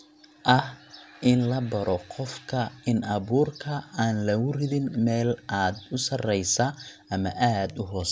ah in la baro qofka in abuurka aan lagu ridin meel aad u sarreysa ama aad u